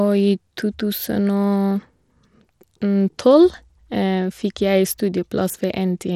Og i to tusen og tolv fikk jeg studieplass ved NTNU.